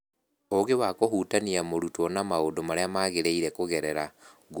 Ũgĩ wa kũhutania mũrutwo na maũndũ marĩa magĩrĩire kũgerera